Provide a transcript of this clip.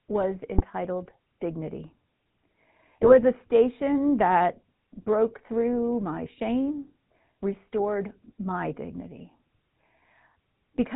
was entitled Dignity. It was a station that broke through my shame, restored my dignity